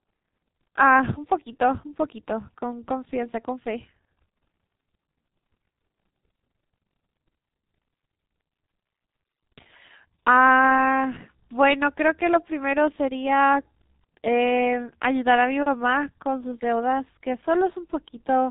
Ah, un poquito, un poquito, con confianza, con fe. Ah, bueno, creo que lo primero sería Em, ayudar a mi mamá con sus deudas, que solo es un poquito,